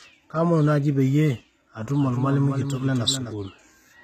kaomu naaji peyie atum olmalimui kitok lena sukuul